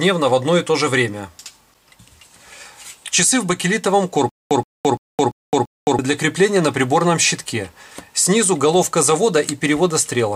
ежедневно в одно и то же время. Часы в бакелитовом корпусе. для крепления на приборном щитке. Снизу головка завода и перевода стрелок.